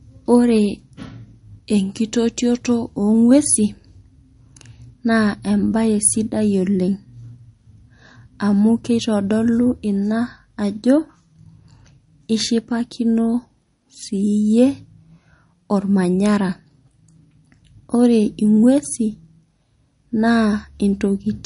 ore ekitotioto o nguesin naa ebae sidai oleng. amu kitdlou ina ajo ishipakino siiyie olmanyara. ore inguesi, naa ntokitin